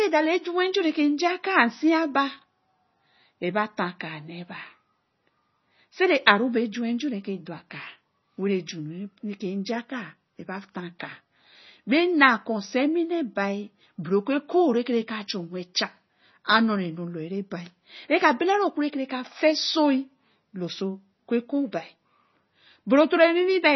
se dola ā junwen jun si ya ba reka jaka se ā ro ba jun reke daka re ki jaka re ba ton kāā bae nakoo senwine bai sara okokoo re ke kara juwen chan arīorine lō ka ba re bala ri oku re kara fāō soi loso kōō sai. bara toro wiwīī